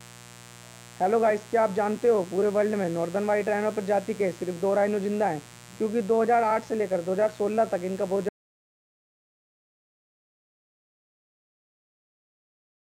hello guys क्या आप जानते हो पूरे वर्ल्ड में नॉर्दर्न वाइट राइनो प्रजाति के सिर्फ दो राइनो जिंदा हैं क्योंकि 2008 से लेकर 2016 तक इनका बहुत ज़्यादा